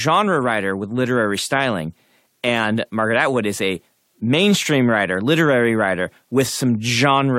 genre writer with literary styling, and Margaret Atwood is a mainstream writer, literary writer with some genre